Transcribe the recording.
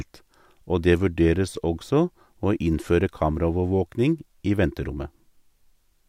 og det vurderes også å innføre kameraovervåking i venterommet.